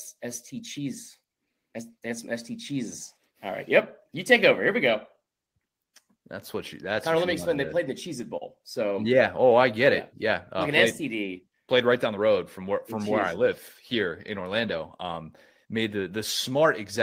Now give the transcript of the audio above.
st cheese that's some ST cheeses. All right. Yep. You take over. Here we go. That's what you. That's Connor. Let me explain. They played in the Cheez It Bowl. So yeah. Oh, I get it. Yeah. yeah. Uh, like an played, STD. Played right down the road from where from where I live here in Orlando. Um, made the the smart